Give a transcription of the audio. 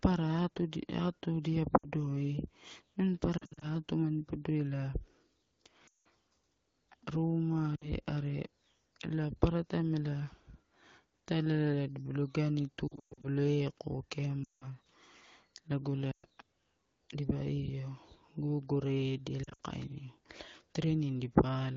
papara atudie podoi, nimani parara atumani podoi ela ruumai are ela papara taim ela italailala igani u, dipa lo eko campai lago ela dipa io gogore edia ela bainiuwa, training dipa